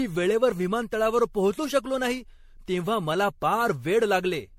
वेळेवर विमानतळावर पोहोचू शकलो नाही तेव्हा मला पार वेड लागले.